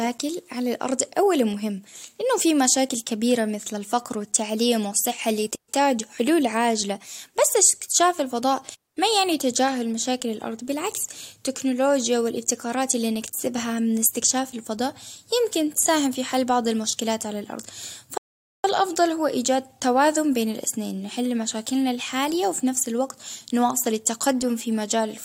المشاكل على الأرض أول مهم، إنه في مشاكل كبيرة مثل الفقر، والتعليم والصحة، اللي تحتاج حلول عاجلة، بس إستكشاف الفضاء ما يعني تجاهل مشاكل الأرض، بالعكس التكنولوجيا والإبتكارات اللي نكتسبها من إستكشاف الفضاء، يمكن تساهم في حل بعض المشكلات على الأرض فالأفضل هو إيجاد توازن بين الإثنين نحل مشاكلنا الحالية وفي نفس الوقت نواصل التقدم في مجال